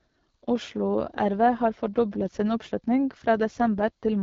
Oslo RV har fordoblet sin oppslutning fra desember til